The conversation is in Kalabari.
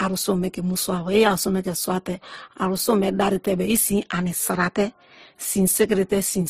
ara sum me sikirite ke mu swaba i aru sun me ke swate aru sun me dari te be-e i sin ani sira te sin sikirite sin